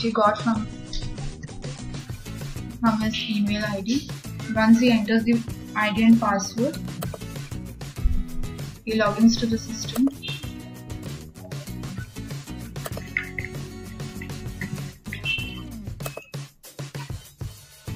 he got from from his email ID. Once he enters the ID and password, he logins to the system.